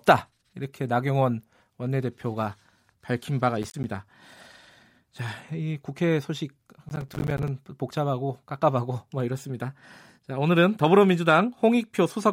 없다 이렇게 나경원 원내대표가 밝힌 바가 있습니다. 자, 이 국회 소식 항상 들으면은 복잡하고 깝깝하고 뭐 이렇습니다. 자, 오늘은 더불어민주당 홍익표 수석